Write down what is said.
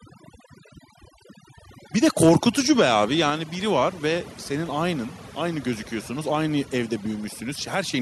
Bir de korkutucu be abi. Yani biri var ve senin aynın. Aynı gözüküyorsunuz. Aynı evde büyümüşsünüz. Her şeyiniz